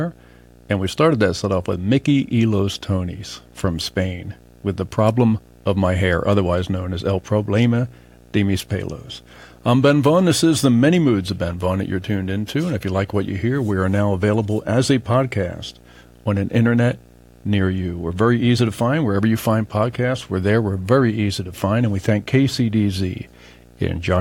And we started that set off with Mickey y Los Tonys from Spain with The Problem of My Hair, otherwise known as El Problema de Mis Pelos. I'm Ben Vaughn. This is the many moods of Ben Vaughn that you're tuned into. And if you like what you hear, we are now available as a podcast on an internet near you. We're very easy to find. Wherever you find podcasts, we're there. We're very easy to find. And we thank KCDZ in Joshua